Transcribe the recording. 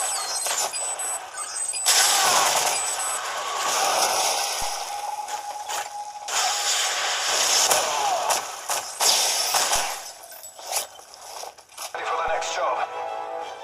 next